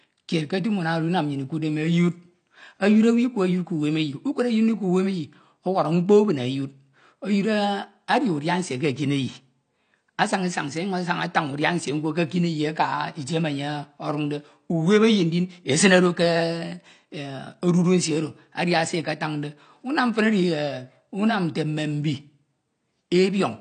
kied ke otu mme unam oro edi unam emi nnyin ikuudde mi eyiud. Eyiud owu ikwe egiud ke uwemeyi ikud eyiud ke uwameyi oworo mkpo ebine eying. Eyiud adia udia nsie ke ekineyi asan̄a isab nsie ke edudu nsie ọnyuri asaṉa atan udia nsie ke ekineyi aka itie enye odun̄de uwemeyi ndin e sine do ke edudu nsie oro adia se e. Tande unam mfen edi unam nte mme mbi, ebion̄